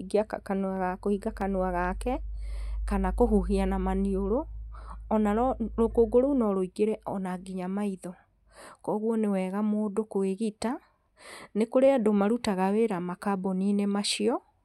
kũhingia, kũhinga kanua gake, kana kũhuhia na maniũrũ, ona no, rũkũngũ rũu norũingĩre ona nginya maitho, koguo nĩ wega mũndũ kwĩgita, nĩ kũrĩ andũ marutaga wĩra makaboni-inĩ macio,